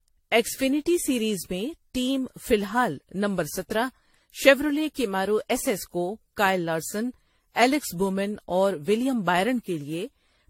x فنیٹی series میں، team فی الحال نمبر سترہ شیورلیٹ کیمارو ایس ایس کو کائل لارسن، ایلکس بومن، اور ولیم بائرن کے لیے،